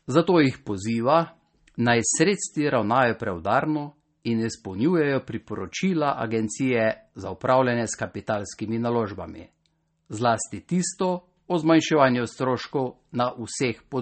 Zato jih poziva, naj s sredstvi ravnajo preudarno in izpolnjujejo priporočila Agencije za upravljanje s kapitalskimi naložbami, zlasti tisto o zmanjševanju stroškov na vseh